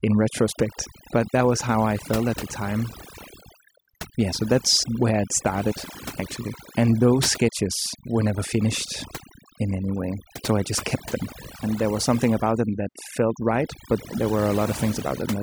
in retrospect. But that was how I felt at the time. Yeah, so that's where it started, actually. And those sketches were never finished in any way. So I just kept them. And there was something about them that felt right, but there were a lot of things about them that